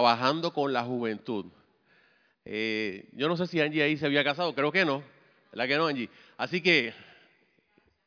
Trabajando con la juventud. Eh, yo no sé si Angie ahí se había casado, creo que no. ¿Verdad que no, Angie? Así que.